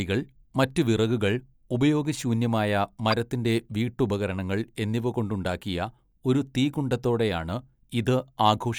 മറ്റു വിറകുകൾ, ഉപയോഗശൂന്യമായ മരത്തിൻ്റെ വീട്ടുപകരണങ്ങൾ എന്നിവകൊണ്ടുണ്ടാക്കിയ ഒരു തീകുണ്ഡത്തോടെയാണ് ഇത്